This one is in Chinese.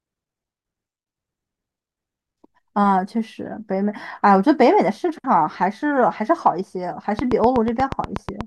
啊，确实北美，哎，我觉得北美的市场还是还是好一些，还是比欧洲这边好一些。